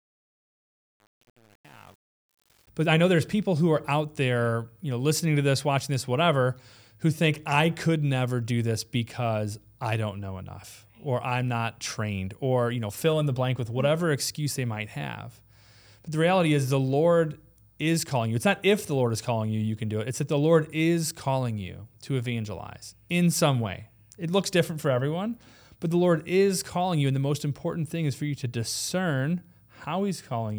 certifications or training for, things you want to have. But I know there's people who are out there, you know, listening to this, watching this, whatever, who think I could never do this because I don't know enough or I'm not trained or you know fill in the blank with whatever excuse they might have. But the reality is the Lord is calling you. It's not if the Lord is calling you you can do it. It's that the Lord is calling you to evangelize in some way. It looks different for everyone, but the Lord is calling you and the most important thing is for you to discern how he's calling